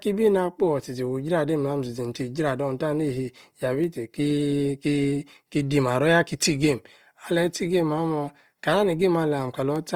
ibi no̱ akpo otsitsi wo jra dim am tsitsi nta ijra do nta ha ni ehee ya bi tsi ki dimaro̱ ya tsi game aleeyi tsi game ame kana ni game alam kalung itsi